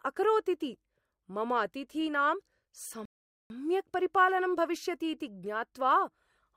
अकरोत् इति! मम अतिथीनां सम्यक् परिपालनं भविष्यतीति ज्ञात्वा